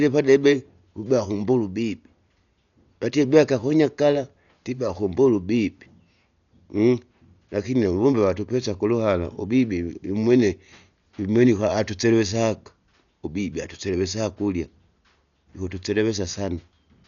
padebe ubea kumbula ubibi, vatie byake akunyakara ndibea kumbula ubibi, lakini nauvungi vatupisa kuruhara ubibi imwene imwene ikwa atuchelevesaka ubibi atuselevesa kurya, ikutuchelevesa sana.